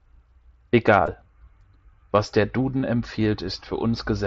Egal. Was der Duden empfiehlt, ist für uns